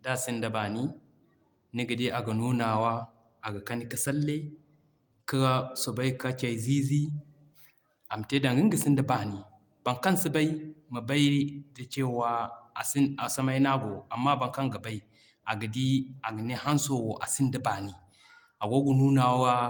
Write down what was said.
d'a sinda baani niga di aga nuna wa aga kani ka salle ka soobay ka cay zi zi ama te danga nga sinda baani. Baŋ kaŋ si bay ma bay da cewa samay n'a go, amma boro kaŋ ga bay aga di aga ne hanso wo a sinda baani ago ga nuna wa